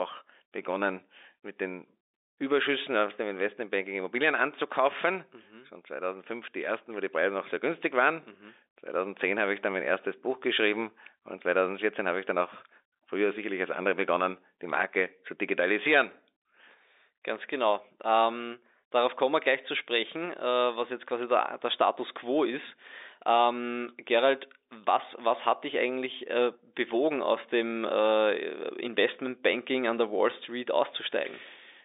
auch begonnen mit den Überschüssen aus dem Investment Banking Immobilien anzukaufen. Mhm. Schon 2005 die ersten, wo die Preise noch sehr günstig waren. Mhm. 2010 habe ich dann mein erstes Buch geschrieben und 2014 habe ich dann auch früher sicherlich als andere begonnen, die Marke zu digitalisieren. Ganz genau. Ähm Darauf kommen wir gleich zu sprechen, äh, was jetzt quasi der, der Status quo ist. Ähm, Gerald, was, was hat dich eigentlich äh, bewogen, aus dem äh, Investmentbanking an der Wall Street auszusteigen?